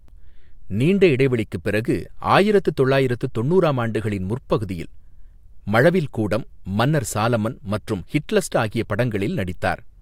நீண்ட இடைவெளிக்குப் பிறகு, ஆயிரத்து தொள்ளாயிரத்து தொண்ணுறாம் ஆண்டுகளின் முற்பகுதியில் மழவில்கூடம், மன்னர் சாலமன் மற்றும் ஹிட்லஸ்ட் ஆகிய படங்களில் நடித்தார்.